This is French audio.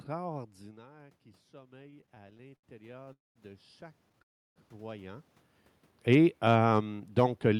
extraordinaire qui sommeille à l'intérieur de chaque croyant. Et donc, les